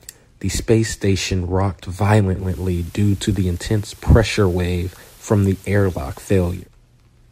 The space station rocked violently due to the intense pressure wave from the airlock failure.